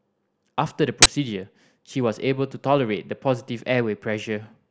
after the procedure she was able to tolerate the positive airway pressure